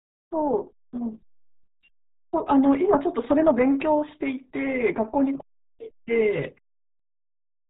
そう。ねそうあの、今ちょっとそれの勉強をしていて、学校に通っていて、